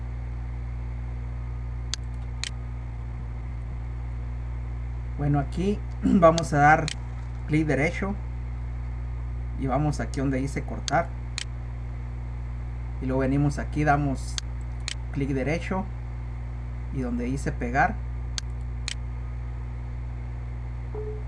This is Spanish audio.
Bueno, aquí vamos a dar clic derecho y vamos aquí donde dice cortar. Y luego venimos aquí, damos clic derecho y donde dice pegar